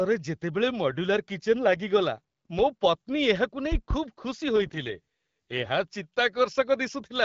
ଯେତେବେଳେ modular kitchen ଲାଗିଗଲା, ମୋ ପତ୍ନୀ ଏହାକୁ ନେଇ ଖୁବ୍ ଖୁସି ହୋଇଥିଲେ ଏହା ଚିତ୍ତାକର୍ଷକ ଦିଶୁଥିଲା!